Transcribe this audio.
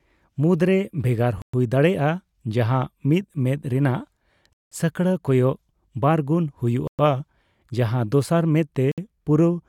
ᱢᱩᱫᱨᱮ ᱵᱷᱮᱜᱟᱨ ᱦᱩᱭ ᱫᱟᱲᱮᱭᱟᱜᱼᱟ ᱡᱟᱸᱦᱟ ᱢᱤᱫ ᱢᱮᱫᱽ ᱨᱮᱱᱟᱜ ᱥᱟᱠᱲᱟ ᱠᱚᱭᱚᱜ ᱵᱟᱨᱜᱩᱱ ᱦᱩᱭᱩᱜᱼᱟ ᱡᱟᱸᱦᱟ ᱫᱚᱥᱟᱨ ᱢᱮᱫᱽ ᱛᱮ ᱯᱩᱨᱟᱹᱣ